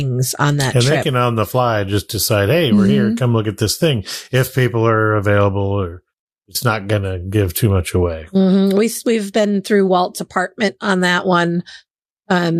things on that and trip. they can on the fly just decide hey we're mm-hmm. here come look at this thing if people are available or it's not going to give too much away mm-hmm. we, we've been through walt's apartment on that one um,